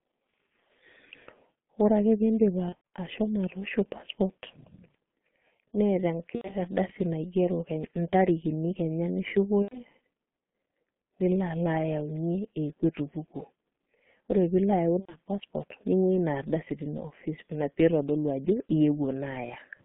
Ore ake piidip ashomo atoosho passport neeta enkiti ardasi naigero intarikini kenya nishukore nilp alo ayaunyie eneeku etupukuo, ore pee ilo ayau passport ning'uaa ina ardasi tina office pee itodolu ajo iyeuo naa aya.